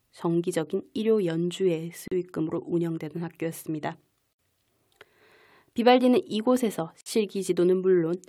정기적인 일요 연주회 수익금으로 운영되는 학교였습니다. 비발디는 이곳에서 실기지도는 물론